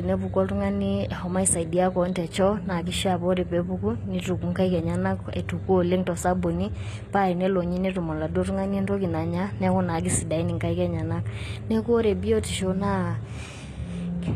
tenepuku oltung`ani eshomo aisaidia kewon te choo naa kishia paa ore pee epuku neituku nkaik enyenak aituku oleng to sabuni paa tenelo ninye netum oladuo tung`ani entoki nanya niaku naa keisidin inkaik enyenak. Niaku ore biotisho na